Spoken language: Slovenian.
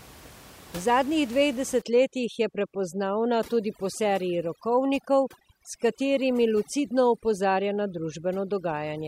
V zadnjih dveh desetletjih je prepoznavna tudi po seriji rokovnikov, s katerimi lucidno opozarja na družbeno dogajanje.